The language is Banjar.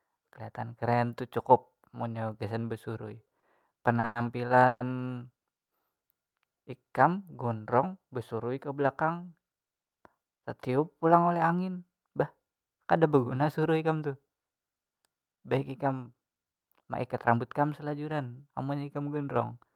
keliatan keren tu cukup munnya gasan besurui penampilan ikam gondrong basurui ke belakang takiup pulang oleh angin dah kada baguna surui kam tuh baik ikam maikat rambut kam selajuran amun ikam gondrong.